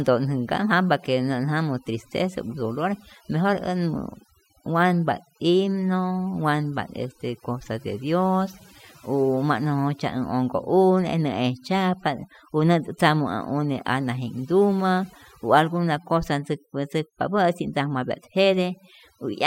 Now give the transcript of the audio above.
anhjampa que nä't jamu tristeza u dolor mejor än wanpa't himno, wanpa't este cosa de dios u ma't jojtzya' ä onhko'une, nä ejtzyajpa't u nä't tzamu ä une anaji'knhtumä o alguna cosa tzäkpa tzäkpapä'tzi ntzajmapya't jete, y